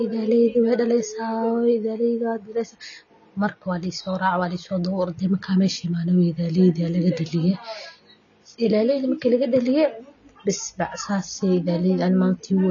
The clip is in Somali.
hooyo idhaleyda wey dhaleysa , walaiso race oo idhaleydi aya lagadaliye, marki lagadaliye bes sas bey,